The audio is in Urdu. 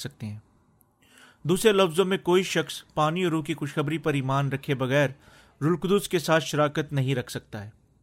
سکتے ہیں دوسرے لفظوں میں کوئی شخص پانی اور روح کی خوشخبری پر ایمان رکھے بغیر رلقدس کے ساتھ شراکت نہیں رکھ سکتا ہے